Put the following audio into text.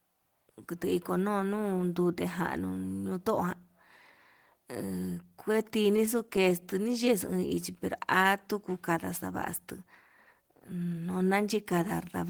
kute iko nunu ndute njanuu nuu tuján, he kekuinixu kexuu nduniyexu ichinida atuu kada extavaxtu no nachi kanda